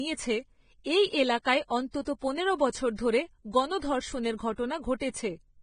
জানিয়েছে, এই এলাকায় অন্তত পনেরো বছর ধরে গণধর্ষণের ঘটনা ঘটেছে।